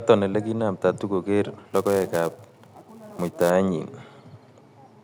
yaton olegiinam Tatu koger logoek ap muitaenyin